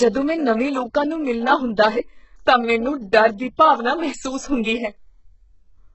ਜਦੋਂ ਮੈਂ ਨਵੇਂ ਲੋਕਾਂ ਨੂੰ ਮਿਲਣਾ ਹੁੰਦਾ ਹੈ ਤਾਂ ਮੈਨੂੰ ਡਰ ਦੀ ਭਾਵਨਾ ਮਹਿਸੂਸ ਹੁੰਦੀ ਹੈ।